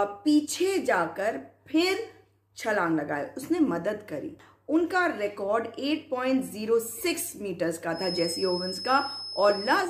पीछे जाकर फिर छलांग लगाए उसने मदद करी उनका रिकॉर्ड 8.06 मीटर्स का था जेसी ओवंस का और लाज